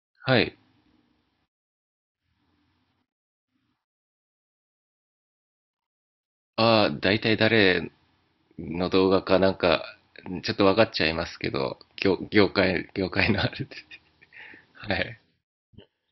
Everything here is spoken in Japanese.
はい。ああ、大体誰の動画かなんか、ちょっと分かっちゃいますけど、業、業界、業界のあれではい。